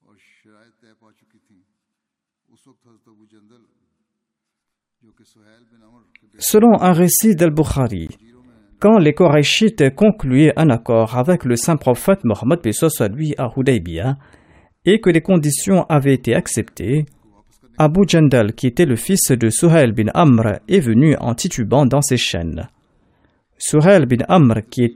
Selon un récit d'Al-Bukhari, quand les Korachites concluaient un accord avec le saint prophète Mohammed à lui à Hudaybiyah et que les conditions avaient été acceptées, Abu Jandal, qui était le fils de Suhail bin Amr, est venu en titubant dans ses chaînes. Suhail bin Amr, qui